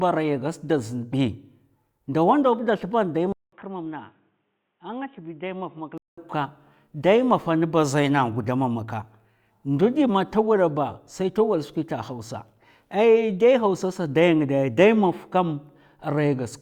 da ɗzin bi ndawandaw ba da slèban dai mafa kir mam na, a nga slbi maf makla dok ka, dai mafa nba a zai na ngudama maka, ndu ndi man ta gwada ba sai ta gwad skwita a hausa ay dai hausa sa dai nga dai, dai maf kam arai a gas